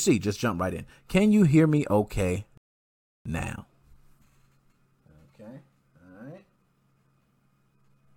see, just jump right in. Can you hear me okay now?